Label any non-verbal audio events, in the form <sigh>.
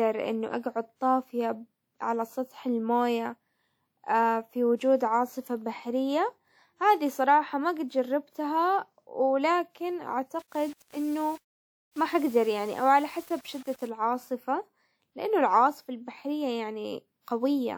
انه اقعد طافية على سطح الموية <hesitation> في وجود عاصفة بحرية هذي صراحة ما قد جربتها، ولكن اعتقد انه ما حقدر يعني او على حسب شدة العاصفة، لانه العاصفة البحرية يعني قوية.